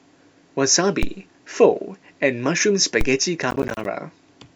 Wasabi Pho and Mushroom Spaghetti Carbonara